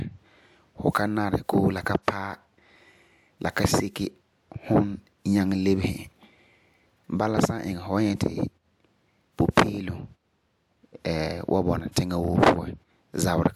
la ka seke ti fu lebese e. Bala san iŋɛ, fu wan nyɛ ti pupeelum wa bɔna tiŋa woo puan, zaberɛ